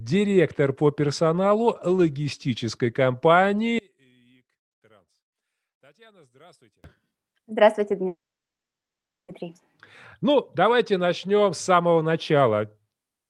директор по персоналу логистической компании «ВИК Транс». Татьяна, здравствуйте. Здравствуйте, Дмитрий. Ну, давайте начнем с самого начала.